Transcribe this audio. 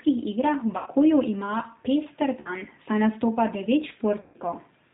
igrah v Bakuju ima pester dan, saj nastopa devet športnikov.